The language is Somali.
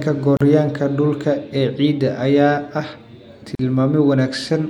gooryaanka dhulka ee ciidda ayaa ah tilmaame wanaagsan